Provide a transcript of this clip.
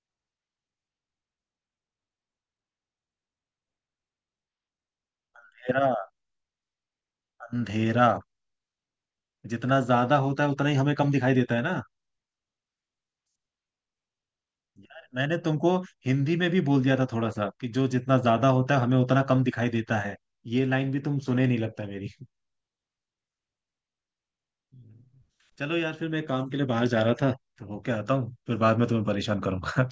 अंधेरा अंधेरा जितना ज्यादा होता है उतना ही हमें कम दिखाई देता है ना यार मैंने तुमको हिंदी में भी बोल दिया था थोड़ा सा कि जो जितना ज्यादा होता है हमें उतना कम दिखाई देता है ये लाइन भी तुम सुने नहीं लगता मेरी चलो यार फिर मैं काम के लिए बाहर जा रहा था तो होके आता हूँ फिर बाद में तुम्हें परेशान करूंगा